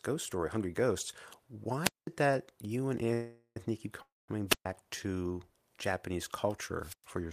ghost story, Hungry Ghosts. Why it that you and Anthony keep coming back to Japanese culture for your